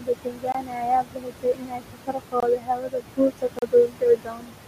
Tanzania aya baxisey inay safarkodha xawadha burta kadul kicidono.